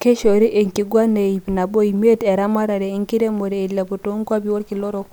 Keishoru e nkiguena e ip nabo o imiet eramatare e ekiremore eilepu too nkwapi olkila orok.